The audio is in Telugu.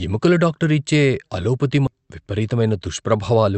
ఎముకల డాక్టరు ఇచ్చే అలోపతి విపరీతమైన దుష్ప్రభావాలు